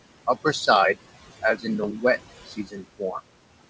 Upperside as in the wet-season form.